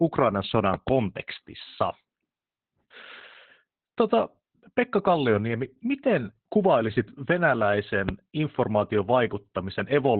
Ukrainan sodan kontekstissa. Tota, Pekka Kallioniemi, miten kuvailisit venäläisen informaatiovaikuttamisen